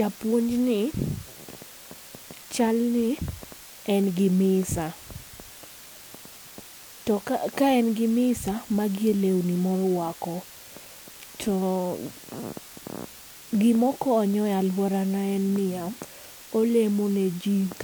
japuonj ni chalni en gi misa. To ka, ka en gi mkis magi e lewni morwako. To gima okonyo e alworana en niya olemo ne ji,